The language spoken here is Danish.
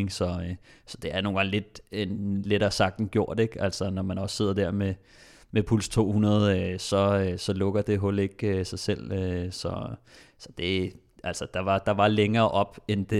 så, så det er nogle gange lidt en, lettere sagt end gjort, ikke? Altså, når man også sidder der med, med puls 200, så, så lukker det hul ikke sig selv, så, så det, altså, der, var, der var længere op, end det